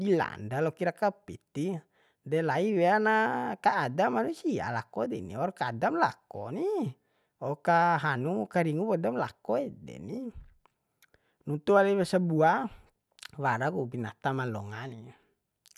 landa lokir raka piti de lai wea na ka adam manusia lako deni waura ka adam lako ni wau ka hanu ka ringu podam lako ede ni nuntu walip sabua wara ku binatam ma longa ni